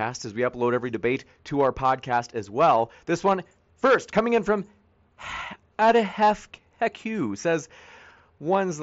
as we upload every debate to our podcast as well. This one first coming in from Adahef says, When's the